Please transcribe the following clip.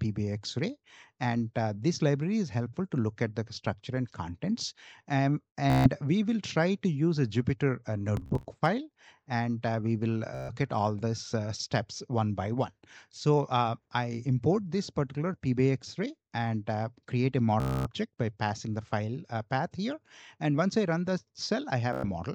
PBIXRay. And uh, this library is helpful to look at the structure and contents. Um, and we will try to use a Jupyter uh, notebook file, and uh, we will uh, look at all these uh, steps one by one. So I import this particular PBIXRay, and uh, create a model object by passing the file uh, path here. And once I run the cell, I have model.